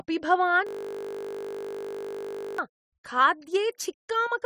अपि भवान् खाद्ये छिक्काम्